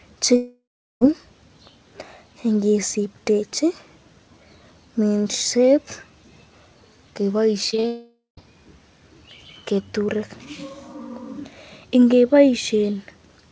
ingisipbtechi minset keboisyen keturek, ingeboisyen